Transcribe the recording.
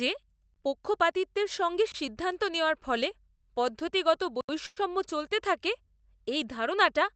যে পক্ষপাতিত্বের সঙ্গে সিদ্ধান্ত নেওয়ার ফলে পদ্ধতিগত বৈষম্য চলতে থাকে, এই ধারণাটা